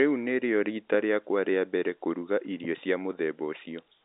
Rĩu nĩrĩo riita rĩakwa rĩa mbere kũruga irio cia mũthemba ũcio.